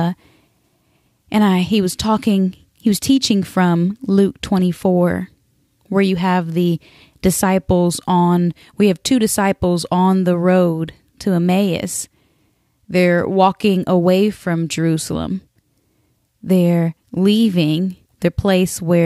And I, he was talking, he was teaching from Luke 24, where you have the disciples on, we have two disciples on the road to Emmaus. They're walking away from Jerusalem. They're leaving the place where